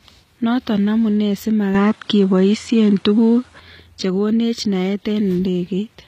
"Noto amunee si makaat keboisie tuguk che konech naet eng ndekeit .